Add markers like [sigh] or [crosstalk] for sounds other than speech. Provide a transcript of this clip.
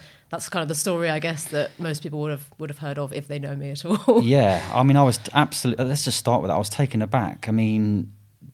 that's kind of the story, I guess, that most people would have would have heard of if they know me at [laughs] all. yeah, I mean, I was absolutely. Uh, let's just start with that. I was taken aback. I mean,